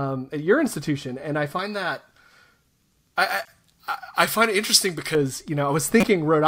um, at your institution. And I find that I, I, I find it interesting because you know I was thinking Rhode